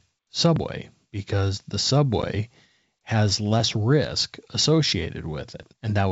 subway because the subway has less risk associated with it, and that